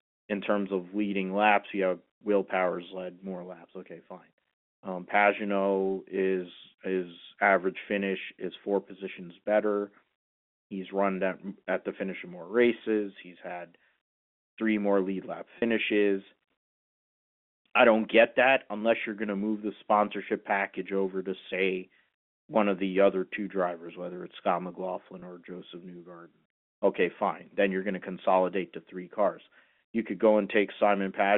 In terms of leading laps, you have Will Power's led more laps. Okay, fine. Um, Pagenaud is his average finish is four positions better. He's run at, at the finish of more races. He's had three more lead lap finishes. I don't get that unless you're going to move the sponsorship package over to say one of the other two drivers, whether it's Scott McLaughlin or Josef Newgarden. Okay, fine. Then you're going to consolidate to three cars. You could go and take Simon